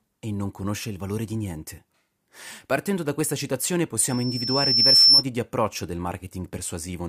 e non conosce il valore di niente. Partendo da questa citazione possiamo individuare diversi modi di approccio del marketing persuasivo